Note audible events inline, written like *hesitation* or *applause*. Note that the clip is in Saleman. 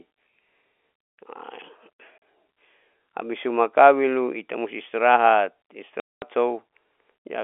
*hesitation* amisuma kawin lu itamusti istirahat istrahat sou hiya